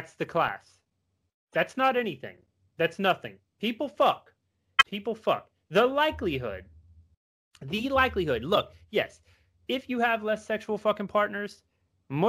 That's the class. That's not anything. That's nothing. People fuck. People fuck. The likelihood, the likelihood, look, yes, if you have less sexual fucking partners, more